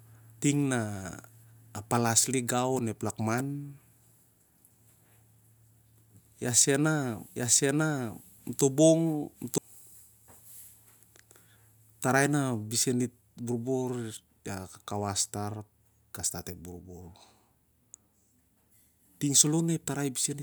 tingh na palas lik gau onep lakman. Iah sen ah onto bong, ep tarai na bisen dit borbo, ia ka kawas tar ap a stat ep borbor. Ting saloh na bisen ep tarai